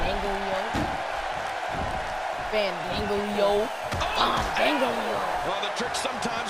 Fandango, yo. Fandango. Fandango. Well, the trick sometimes